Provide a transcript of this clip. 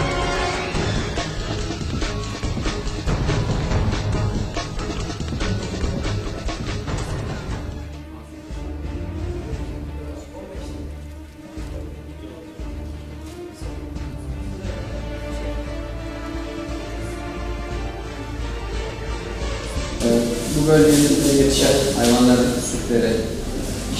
bu bölgemizde yetişen hayvanların sütleri